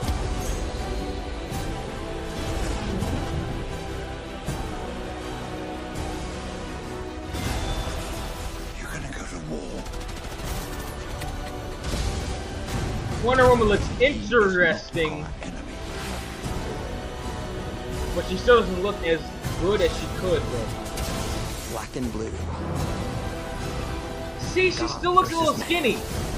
Wonder Woman looks interesting, but she still doesn't look as good as she could. Though. Black and blue. See, she God still looks a little night. skinny.